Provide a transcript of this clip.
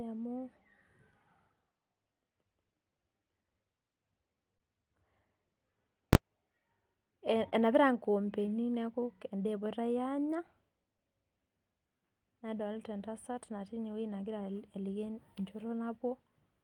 amu, enapita nkoompeni neeku endaa epoitoi aanya, nadolta entasat natii inewei nagira aliki tenchoto nabo.